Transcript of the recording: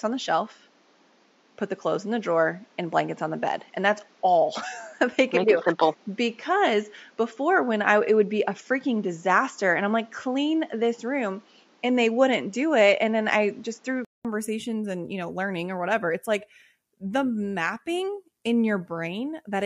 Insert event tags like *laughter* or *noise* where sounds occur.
on the shelf, put the clothes in the drawer, and blankets on the bed, and that's all *laughs* they can Make do. simple. Because before, when I it would be a freaking disaster, and I'm like, clean this room and they wouldn't do it. And then I just through conversations and, you know, learning or whatever, it's like the mapping in your brain that